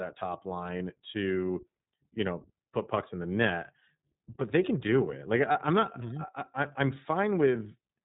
that top line to you know, put pucks in the net, but they can do it. Like I, am not, mm-hmm. I, am fine with